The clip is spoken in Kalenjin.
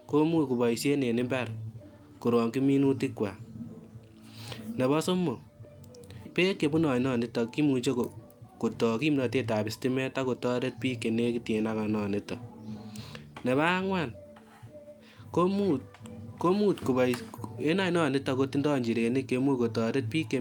komuch koboisien en imbar korongyi minutikwak. Nebo somok, beek chebune ainonitok kimuche kotoi kimnatetab istimet ak kotoret biik chenegiten ak ainonito. Nebo angwan komuch, en ainonito kotindo injirenik chemuch kotaret biik